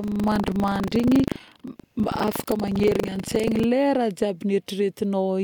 mandrimandry igny afaka magnerigna antsaigny le raha jiaby noeritreretignao